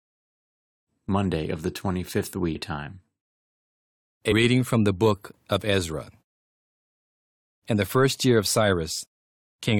Monday of the 25th week Time. A reading from the book of Ezra. In the first year of Cyrus, king